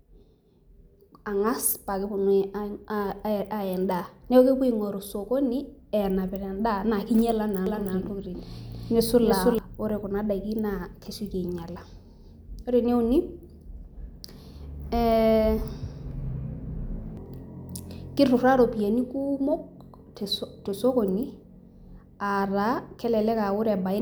angas pakeponu aya endaa neaku kepuo aingoru osokoni enapita endaa na kinyala endaa na kesuj aa ore kuna dakin na kesieki ainyala ore eneuni na kituraaa ropiyani kumok tosokoni ataa kelek ore ebaya